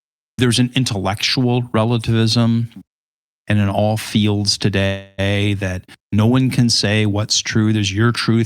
There's an intellectual relativism. And in all fields today, that no one can say what's true. There's your truth,